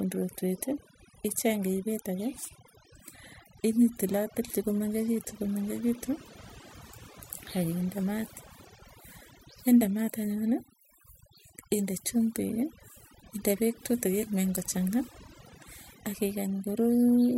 rotweti icheng keipet ake ipitilatilchi komengekitu komengekitu. Akinde maat inde maat anyun, inde chumbuki, inde peek tutikin meny kochang'a akigany korur